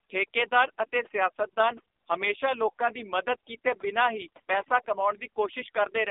ਠੇਕੇਦਾਰ ਅਤੇ ਸਿਆਸਤਦਾਨ ਹਮੇਸ਼ਾ ਲੋਕਾਂ ਦੀ ਮਦਦ ਕੀਤੇ ਬਿਨਾਂ ਹੀ ਪੈਸਾ ਕਮਾਉਣ ਦੀ ਕੋਸ਼ਿਸ਼ ਕਰਦੇ